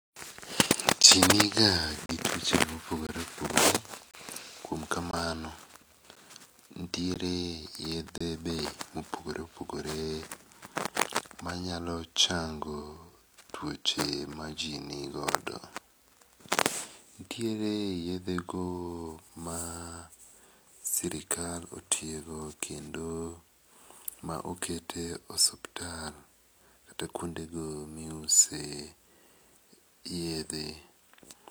Ji ni ga gi tuoch ma opogore opogore kuom kamano nitiere be yedhe ma opogore opogore ma nyalo chango tuoche ma ji ni godo. Nitiere yedhe go ma sirkal otiego kendo ma okete e osiptal kata kuonde go ma iuse yedhe